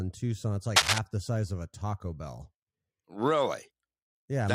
in Tucson. It's like half the size of a Taco Bell. Really? Yeah. That,